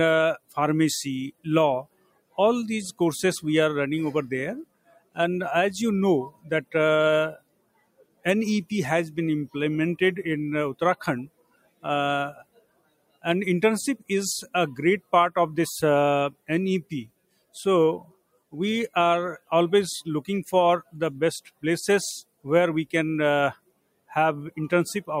uh, pharmacy, law. All these courses we are running over there. And as you know that uh, NEP has been implemented in uh, Uttarakhand and internship is a great part of this NEP. So we are always looking for the best places where we can uh, have internship of